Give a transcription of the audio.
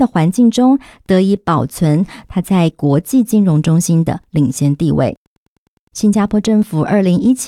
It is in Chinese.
的环境中得以保存，它在国际金融中心的领先地位。新加坡政府二零一七